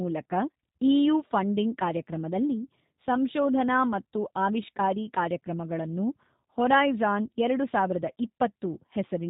ಮೂಲಕ EU funding ಕಾರ್ಯಕ್ರಮದಲ್ಲಿ ಸಂಶೋಧನಾ ಮತ್ತು ಆವಿಷ್ಕಾರಿ ಕಾರ್ಯಕ್ರಮಗಳನ್ನು ಹೊರೈಜಾನ್ ಎರಡು ಸಾವಿರದ ಇಪ್ಪತ್ತು ಹೆಸರಿನಲ್ಲಿ